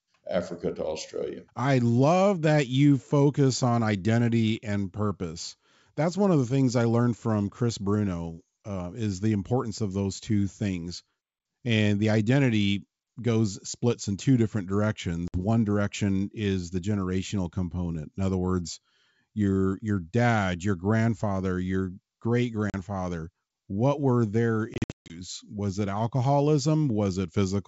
Africa to Australia. I love that you focus on identity and purpose. That's one of the things I learned from Chris Bruno uh, is the importance of those two things. And the identity goes splits in two different directions. One direction is the generational component. In other words, your your dad, your grandfather, your great grandfather, what were their issues? Was it alcoholism? Was it physical